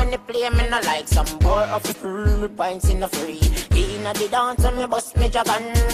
and they play me no like some boy off the fool. Me points in the free. Inna the dance when me bust me jagan.